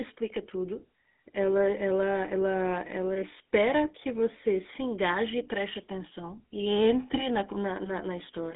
explica tudo. Ela, ela, ela, ela espera que você se engaje e preste atenção e entre na, na, na na história.